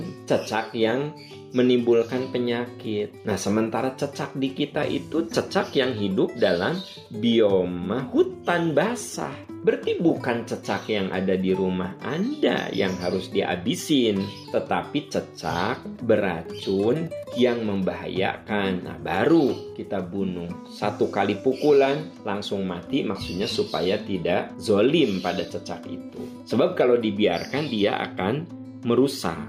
cecak yang menimbulkan penyakit. Nah, sementara cecak di kita itu cecak yang hidup dalam bioma hutan basah. Berarti bukan cecak yang ada di rumah Anda yang harus dihabisin, tetapi cecak beracun yang membahayakan. Nah, baru kita bunuh. Satu kali pukulan langsung mati maksudnya supaya tidak zolim pada cecak itu. Sebab kalau dibiarkan dia akan merusak.